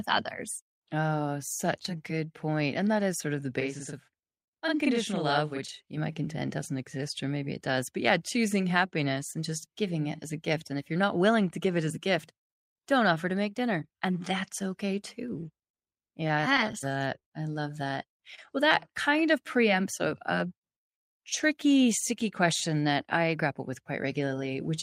others. Oh, such a good point. And that is sort of the basis of unconditional love, which you might contend doesn't exist, or maybe it does. But yeah, choosing happiness and just giving it as a gift. And if you're not willing to give it as a gift, don't offer to make dinner. And that's okay too. Yeah, I yes. love that. I love that. Well, that kind of preempts a, a tricky, sticky question that I grapple with quite regularly, which